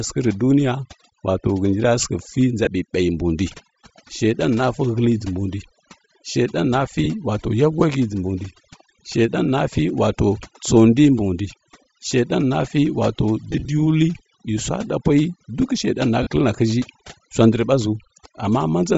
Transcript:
sikhə ri duniya wato shənjira sikhə si nʒa ɓiɓui mbundui shedan rasi həli sibundui shedan nasi wato yagughəgi gu bundui shedan nafi wato tsoundui bundui shedan na si wato di dyiv vui ei suaɗa pwayi duk shedan na klə nakiʒhə sua ndr ɓa ʒiu amma manʒa